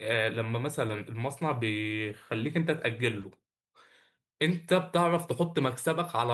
آه، لما مثلا المصنع بيخليك انت تأجل له انت بتعرف تحط مكسبك على